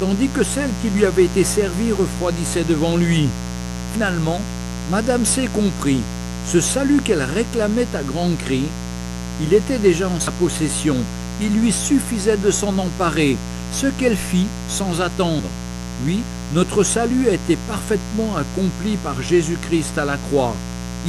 tandis que celle qui lui avait été servie refroidissait devant lui. Finalement, Madame s'est comprit. Ce salut qu'elle réclamait à grands cris, il était déjà en sa possession, il lui suffisait de s'en emparer, ce qu'elle fit sans attendre. Oui, notre salut a été parfaitement accompli par Jésus-Christ à la croix.